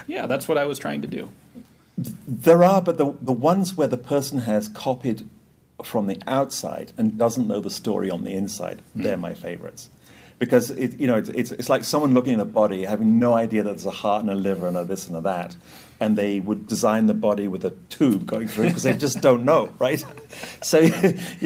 Yeah, that's what I was trying to do. There are, but the, the ones where the person has copied from the outside and doesn't know the story on the inside, hmm. they're my favorites. Because it, you know, it's, it's, it's like someone looking at a body having no idea that there's a heart and a liver and a this and a that, and they would design the body with a tube going through because they just don't know, right? So